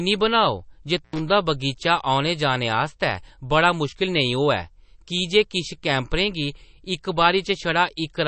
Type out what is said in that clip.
बनाओ जे तुंʼदा बगीचा औने-जाने आस्तै बड़ा मुश्कल नेईं होऐ, की जे किश कैंपरें गी इक बारी च छड़ा इक